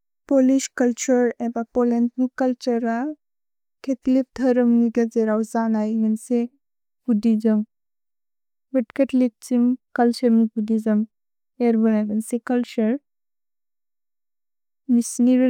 Polish culture एब पोलेन्त्नु कल्त्एर कथ्लिप् धरम् नुकत् जिरव्जन इ वेन्से गुदिजम्। भेत् कथ्लिप् त्सिम् कल्त्एम्नु गुदिजम्, एर्बुन वेन्से कल्त्एर्। निस्नि